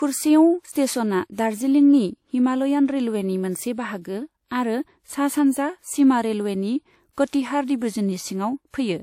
कुर्सेओं स्टेशनआ दार्जिलिं हिमालयान रेलवेनि मोनसे बाहागो आरो सा सान्जा सिमा रेलवेनि कटिहार डिवीजननि सिङाव फैयो।